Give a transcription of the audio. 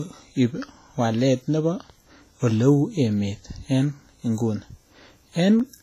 kikoib walet nebo oleu emet eng' nguni eng'